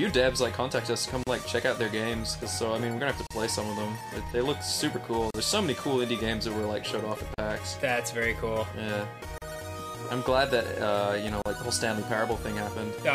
few devs like contact us, to come like check out their games. Cause so I mean, we're gonna have to play some of them. They, they look super cool. There's so many cool indie games that were like showed off at PAX. That's very cool. Yeah. I'm glad that uh, you know, like the whole Stanley Parable thing happened. Oh,